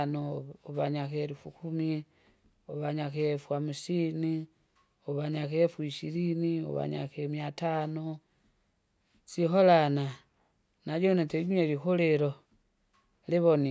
tano uvi- uvanya kaelufu kumi, uvanya kaelufu hamsini, uvanya kaefu ishirini, uvanya kimiatano. Siokalana, najune ndinywili ukulilo, ndivonikile